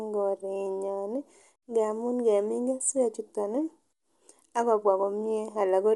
korenyon nii ngamun ngemin kesuek chuton akobwa komie ana